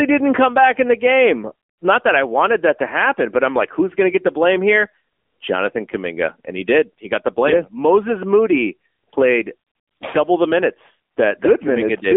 didn't come back in the game. Not that I wanted that to happen, but I'm like, who's going to get the blame here? Jonathan Kuminga, and he did. He got the blame. Yeah. Moses Moody played double the minutes that, that good minutes did.